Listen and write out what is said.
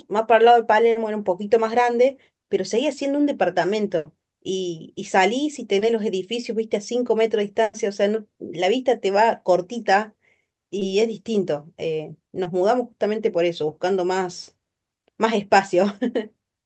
más para el lado de Palermo, era un poquito más grande, pero seguía siendo un departamento. Y, y salís y tenés los edificios, viste, a cinco metros de distancia, o sea, no- la vista te va cortita y es distinto. Eh, nos mudamos justamente por eso, buscando más, más espacio.